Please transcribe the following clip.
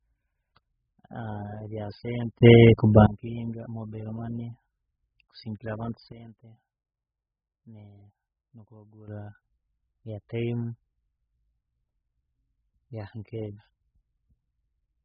ebya sente, kubankinga, mobile money kusindikira abantu sente no kubagura airtime nkebyo.